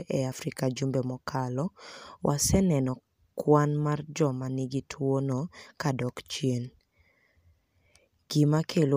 e Afrika jumbe mokalo waseni eno kwani mar joma niigi tuono ka dok chieni, eni gima kelo